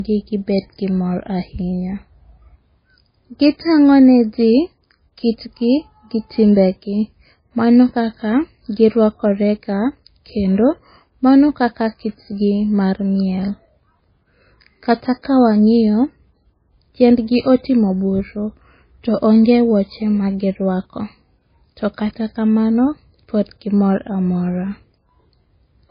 gibed gi mor ahinya. Gitang'o nigi kitgi gi timbegi, mano ekaka girwakorega kendo mano kaka kitgi mar miel, kata ka wang'iyo tiendgi otimo buru to onge wuoche magirwako to kata kamano pod gimor amora